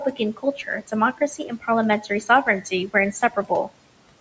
Republican culture, democracy and parliamentary sovereignty were inseparable.